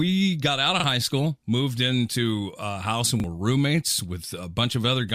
we got out of high school, moved into a house and were roommates with a bunch of other